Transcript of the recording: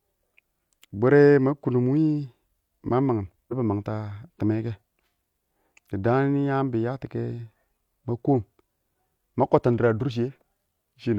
bwarɛ ma kʊnʊng wɪ ma maching bɪ mangtɔ a dʊr time kɛ dɪ daan yan bɪ yatɔ kɛ ma kʊn ma kɔttin dʊsrshiyɛ ɪng shɪn